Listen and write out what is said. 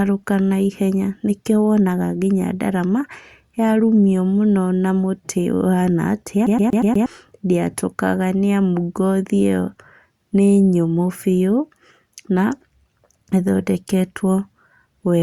naihenya, nĩkĩo wonaga nyinya ndarama, yarumio mũno na mũtĩ ũhana atĩa, ndĩatũkaga nĩamu ngothi ũyo nĩnyũmũ biũ, na ĩthondeketwo